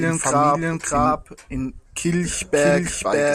im Familiengrab in Kilchberg